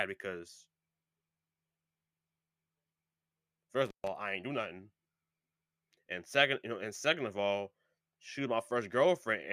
because first all, I ain't do nothing and second, you know, and second of all, shoot my first girlfriend,